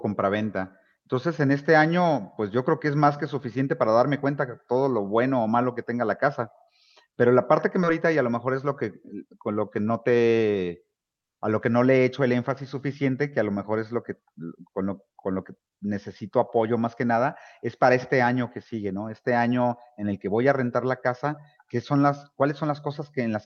compraventa. Entonces en este año, pues yo creo que es más que suficiente para darme cuenta de todo lo bueno o malo que tenga la casa. Pero la parte que me ahorita, y a lo mejor es lo que, con lo que no te, a lo que no le he hecho el énfasis suficiente, que a lo mejor es lo que, con lo, con lo que necesito apoyo más que nada, es para este año que sigue, ¿no? Este año en el que voy a rentar la casa, ¿qué son las, cuáles son las cosas que, en las